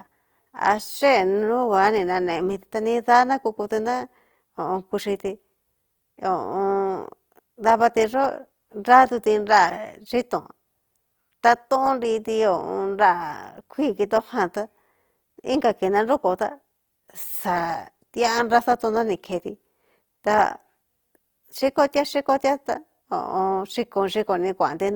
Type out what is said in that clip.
a yee nunguan ni nane miti na nida na xhikoti ná hon kuxhiti ho o on. davati yó nratuti nra yitón, ta on nriti nra kuii kitó jan tá, inka kii na nroko ta xa tianratón na ni ketí, ta xhikoti xhikoti ta xhikon xhikon ni kuanti